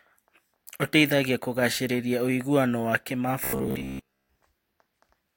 Ũteithagia kũgacĩrithia ũiguano wa kĩmabũrũri.